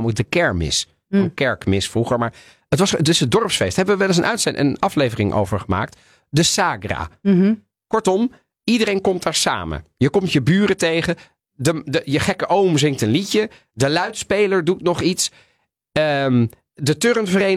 de kermis. Hm. Een kerkmis vroeger, maar het was dus het dorpsfeest. Daar hebben we wel eens een, uitzending, een aflevering over gemaakt. De Sagra. Mhm. Kortom, iedereen komt daar samen. Je komt je buren tegen. De, de, je gekke oom zingt een liedje. De luidspeler doet nog iets. Um, de turnvereniging